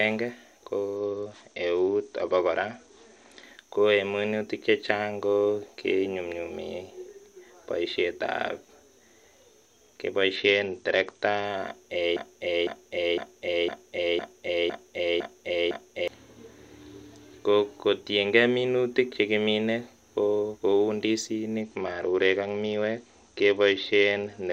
cheter Ter ko kereret ab mbaret ko eut en imbaret neming'in ak ya oo mbaret keboishe